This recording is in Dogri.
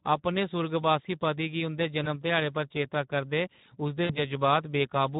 अपने सुर्गबासी पति गी उं'दे जनम ध्याड़े पर चेतै करदे उसदे जज़्बात बेकाबू